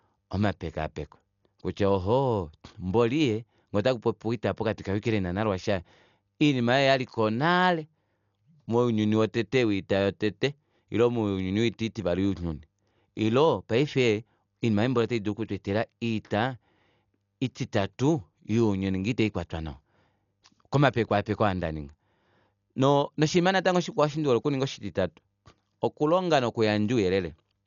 omapekaapeko utya ohoo mboli ee ngee otakupopiwa oita pokati ka ukraine na russia oinima ei oyaliko nale mounyuni wotete woita yotete ile mounyuni woita oitivali younyuni ile paife oinima ei mboli ota idulu oku tweetela oita oititatu younyuni ngee ita ikwatwa nawa komapekaapeko aandaninga noshiima shikwao natango osho ndihole okulonga oshititatu okuyandja ouyelele